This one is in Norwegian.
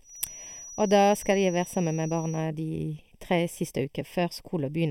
Og da skal jeg være sammen med barna de tre siste uker før skole begynne.